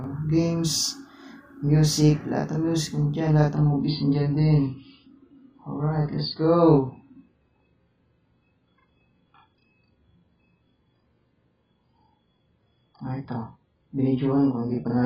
games music, lahat ng music nandiyan, lahat ng movies nandiyan din. Alright, let's go. Ah, ito. Binidyoan ko, hindi pa